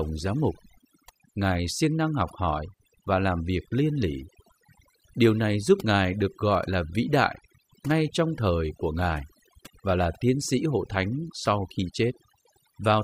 tổng giám mục. Ngài siêng năng học hỏi và làm việc liên lỉ. Điều này giúp Ngài được gọi là vĩ đại ngay trong thời của Ngài và là tiến sĩ hộ thánh sau khi chết. Vào